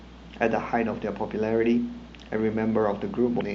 at the height of their popularity every member of the group name